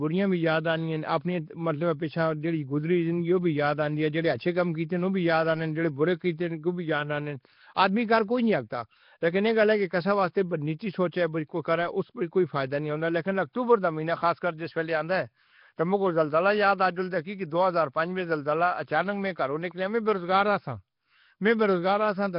بُریاں بھی یاد آنی ہیں۔ اپنی مطلب پیچھا جو بھی گزری زندگی بھی یاد آیندی ہے۔ جو اچھے کام کیتے ہیں اُنہیں بھی یاد آنے ہیں۔ جو بُرے کیتے ہیں او بھی یاد آنے ہیں۔ آدمی کر کوئی نہیں سکدا۔ لیکن یہ گلا کہ کسا واسطے نیچے سوچے کو کرئیں۔ اُس میں کوئی فائدہ نہیں ہُندا۔ لیکن اکتوبر دا مہینہ خاص کر جس وقت آندا ہے تاں مینوں جلدی والا یاد آ جاندا ہے کہ دو ہزار پنج وچ جلدی والا اچانک میں گھروں نکلے میں بیروزگاراں ہاں۔ میں بیروزگاراں سیا تاں